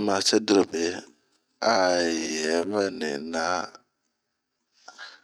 ma sɛ dirobe a yɛ ba nina